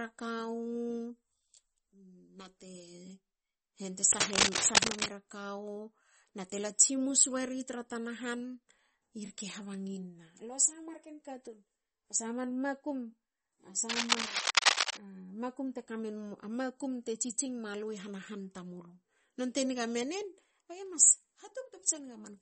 kawu. na te sahna mera kawu nate la tsimus weri tra tana han irke habangin na lua sha mar katun. sha man makum. a sha mar makum te kamenen. makum te tsitsing malu i hanahan tamulu. Nonte nge menen age mas ha tubtu puts enga manka